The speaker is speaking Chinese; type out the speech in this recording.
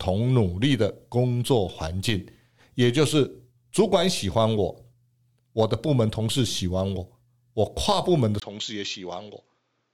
同努力的工作环境，也就是主管喜欢我，我的部门同事喜欢我，我跨部门的同事也喜欢我。